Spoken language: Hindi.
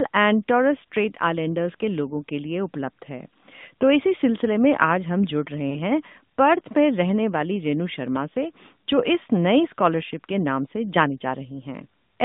एंड टोरस ट्रेड आइलैंडर्स के लोगों के लिए उपलब्ध है तो इसी सिलसिले में आज हम जुड़ रहे हैं पर्थ में रहने वाली रेनू शर्मा से जो इस नई स्कॉलरशिप के नाम से जानी जा रही हैं